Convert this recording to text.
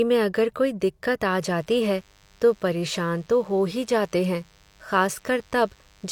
में अगर कोई दिक्कत आ जाती है, तो परेशान तो हो ही जाते हैं, खासकर तब,